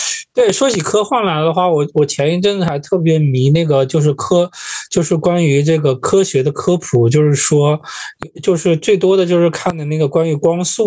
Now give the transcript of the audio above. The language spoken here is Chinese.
对，说起科幻来的话，我我前一阵子还特别迷那个，就是科，就是关于这个科学的科普，就是说，就是最多的就是看的那个关于光速